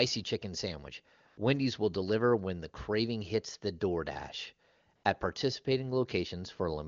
Chicken Sandwich. Wendy's will deliver when the craving hits the DoorDash at participating locations for a